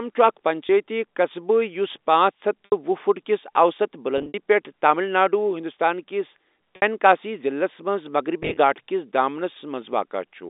چھُ اکھ پنچٲیتی قصبہٕ یُس پانژھ ہتھ تہٕ ۄہُ فٹ کِس اوسط بُلنٛدی پٮ۪ٹھ، تامل ناڈو، ہندوستان کِس تینکاسی ضِلعَس منٛز مغربی گھاٹ کِس دامنَس منٛز واقعہ چھُ ۔